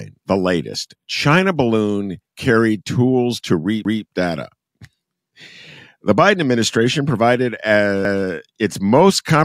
the latest China balloon carried tools to reap data. The Biden administration provided uh, its most